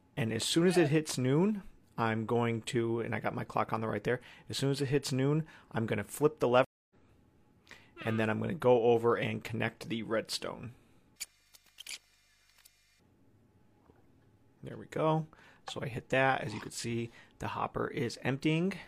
And as soon as it hits noon, I'm going to, and I got my clock on the right there. As soon as it hits noon, I'm going to flip the lever and then I'm going to go over and connect the redstone. There we go. So I hit that. As you can see, the hopper is emptying.